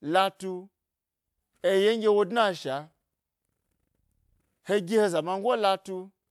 latu, eye nɗye wo dna sha, he gihe zamgo latu,